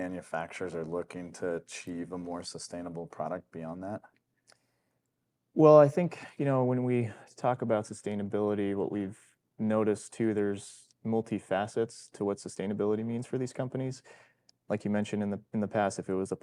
manufacturers are looking to achieve a more sustainable product beyond that? Well, I think, you know, when we talk about sustainability, what we've noticed too, there's multifacets to what sustainability means for these companies. Like you mentioned in the in the past, if it was a